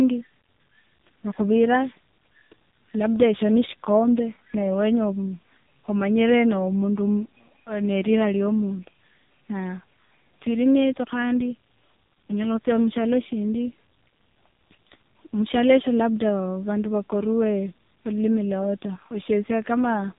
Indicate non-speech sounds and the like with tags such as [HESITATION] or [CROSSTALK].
bakhubira labda eshio ni shikombe naye wenyu oo omanyire nomuundu nelila [NOISE] liomundu. [HESITATION] tsilimi etsio khandi onyala khutsia mushialo shindi mushialo eshio labda bandu bakoruwe olulimi lwao ta, oshesia kama